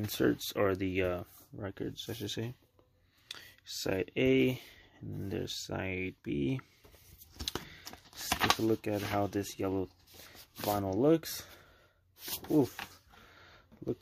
inserts or the uh, records I should say side A and then there's side B Let's take a look at how this yellow vinyl looks Oof.